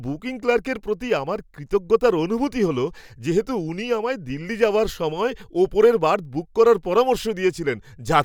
booking ক্লার্কের প্রতি আমার কৃতজ্ঞতার অনুভূতি হল যেহেতু উনি আমায় দিল্লি যাওয়ার সময় ওপরের বার্থ বুক করার পরামর্শ দিয়েছিলেন যাতে